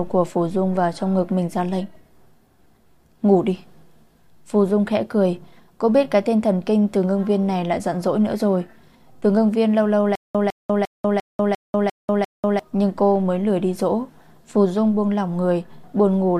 của Phù Dung vào trong ngực mình ra lệnh Ngủ đi Phù Dung khẽ cười Cô biết cái tên thần kinh từ ngưng viên này lại giận dỗi nữa rồi Từ ngưng viên lâu lâu lại Nhưng cô mới lười đi dỗ Phù Dung buông lỏng người Buồn ngủ